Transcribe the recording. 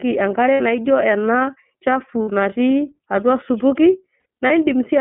enkare naijo ena chafua natii atua a supuki naa idim si